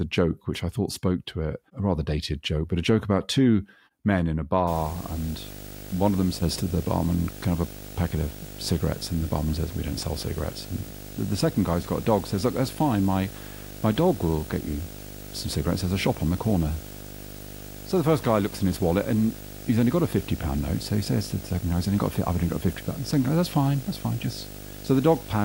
a joke, which I thought spoke to it, a rather dated joke, but a joke about two men in a bar. And one of them says to the barman, kind of a packet of cigarettes. And the barman says, We don't sell cigarettes. And the, the second guy's got a dog, says, Look, that's fine. My, my dog will get you some cigarettes. There's a shop on the corner. So the first guy looks in his wallet and he's only got a fifty pound note, so he says to the second guy, "He's only got I've only got fifty pounds." The second guy, "That's fine, that's fine." Just so the dog pads